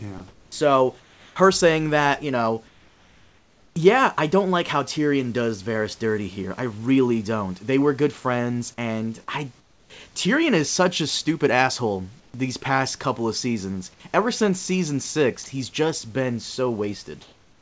Yeah. So her saying that, you know, yeah, I don't like how Tyrion does Varys dirty here. I really don't. They were good friends and I Tyrion is such a stupid asshole these past couple of seasons. Ever since season 6, he's just been so wasted.